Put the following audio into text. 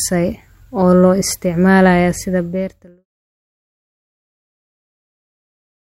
aasay oo loo isticmaalaya sida beerta loo sameyo kuwaas oo loo adeegsaday in